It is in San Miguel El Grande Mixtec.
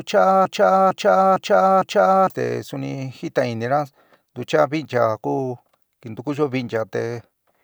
ntucha'á esté suni jitain inina ntuchaa víncha ja ku kintukuyo víncha te